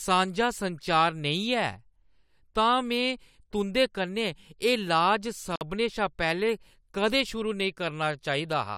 सांझा संचार नेईं है तां में तुंʼदे कन्नै एह् लाज सभनें शा पैह्‌लें कदें शुरू नेईं करना चाहिदा हा।